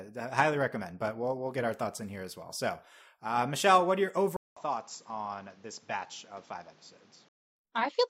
uh, highly recommend. But we'll we'll get our thoughts in here as well. So, uh, Michelle, what are your overall thoughts on this batch of five episodes? I feel